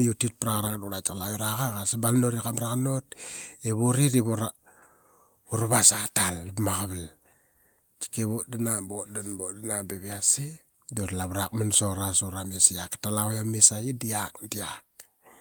i ut ti pra qarang da qurla i qatki la urak qa sabal mit i qa mra qan ut ivurit ip uravas aa tal pa tal pa ma qaval. Tika ip ut dan aa ba ut dan aa ba yase da ma lavu rakman sa ura i qak katal aa vaik ama misaqi yak. Utdan